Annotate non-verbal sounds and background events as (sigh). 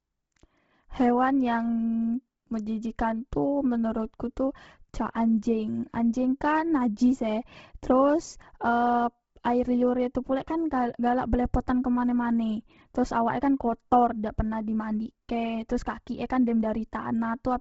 Hewan yang menjijikan tu menorotku tu (hesitation) cak anjeng anjeng kan najis e teros e air liur e pulek kan galak belepotan kemane mane teros awake kan kotor dak pernah dimandikke teros kakik e kan dem dari tanah tu